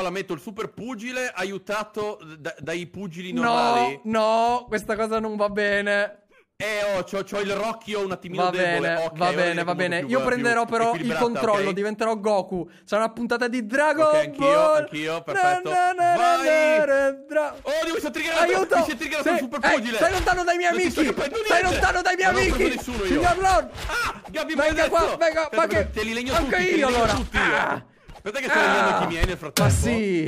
la metto, il super pugile aiutato dai pugili normali. No, no, questa cosa non va bene. Eh, oh, c'ho, c'ho, il Rocchio un attimino va debole. Bene, okay, va bene, va bene. Più, Io eh, prenderò però il controllo, okay. diventerò Goku. Sarà una puntata di Dragon Ok, anch'io, Ball. Anch'io, perfetto. Na, na, na, Vai! Dra- oh, Dio, mi sto triggerando. Aiuto! Mi si è un super pugile. Eh, stai lontano dai miei amici. Stai lontano dai miei non amici. Non nessuno io. Signor Ron. Ah, Gabby, venga qua, venga. Ma che... Te li legno tutti, Anche io, allora. Ah! Aspetta che sto prendendo ah. i miei nel frattempo. Ma ah, sì.